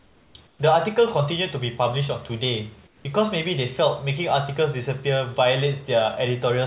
the article continued to be published on Today because maybe they felt making articles disappear violates their editorial